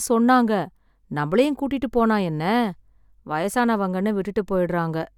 சொன்னாங்க, நம்மளையும் கூட்டிட்டுப் போனா என்ன? வயசானவங்கன்னு விட்டுட்டுப் போய்டுறாங்க.